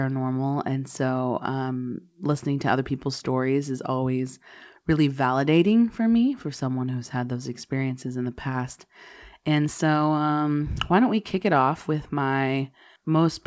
paranormal. And so um, listening to other people's stories is always really validating for me, for someone who's had those experiences in the past. And so, um, why don't we kick it off with my most